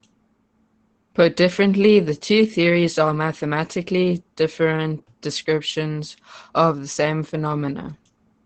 Put differently, the two theories are mathematically different descriptions of the same phenomena.